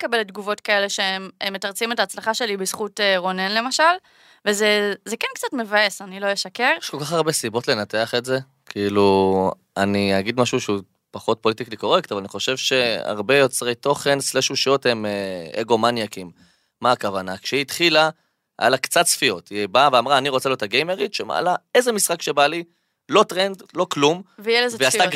מקבלת תגובות כאלה שהם מתרצים את ההצלחה שלי בזכות אה, רונן למשל, וזה כן קצת מבאס, אני לא אשקר. יש כל כך הרבה סיבות לנתח את זה, כאילו, אני אגיד משהו שהוא פחות פוליטיקלי קורקט, אבל אני חושב שהרבה יוצרי תוכן סלש אושיות הם אה, אגו-מניאקים. מה הכוונה? כשהיא התחילה, היה לה קצת צפיות. היא באה ואמרה, אני רוצה להיות הגיימרית שמעלה איזה משחק שבא לי, לא טרנד, לא כלום. ויהיה לזה צפיות. ועשתה